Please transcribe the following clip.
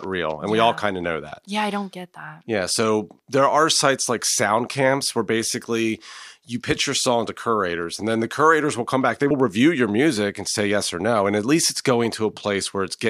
real. And yeah. we all kind of know that. Yeah, I don't get that. Yeah. So there are sites like SoundCamps where basically you pitch your song to curators and then the curators will come back they will review your music and say yes or no and at least it's going to a place where it's getting